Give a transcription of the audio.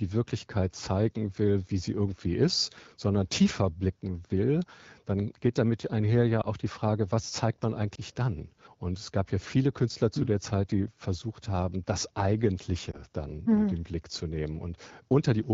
die Wirklichkeit zeigen will, wie sie irgendwie ist, sondern tiefer blicken will, dann geht damit einher ja auch die Frage, was zeigt man eigentlich dann? Und es gab ja viele Künstler zu hm. der Zeit, die versucht haben, das Eigentliche dann mhm. in hm. den Blick zu nehmen und unter die